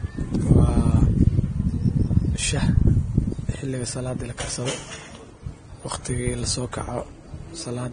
wa shah xiliga salaadi lakarsado